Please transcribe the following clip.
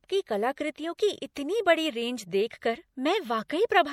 आपकी कलाकृतियों की इतनी बड़ी रेंज देखकर, मैं वाकई प्रभावित